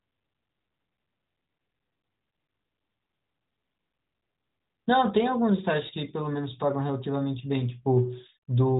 Não, tem alguns estágios que pelo menos pagam relativamente bem, tipo